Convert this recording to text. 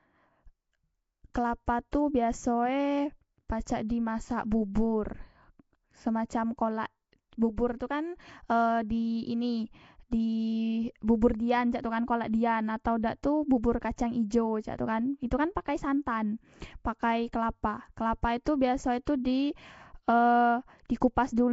Kelapatu biasoe pacak di masak bubur semacam kolak bubur tukan e di ini di bubur dian cak itu kan kolak dian atau dak tu bubur kacang ijo cak tu kan itu kan pakai santan pakai kelapa kelapa itu biaso e itu di e dikupas